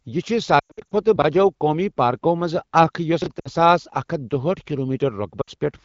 یہِ چھےٚ سارِوٕیہ کھۄتہٕ بَجو قومی پارکو منٛزٕ اَکھ، یۄسہٕ ترے ساس اکھ ہتھَ دُہاٹھ کِلومیٖٹر رۄقبَس پیٹھ